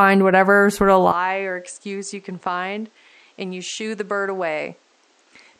find whatever sort of lie or excuse you can find and you shoo the bird away.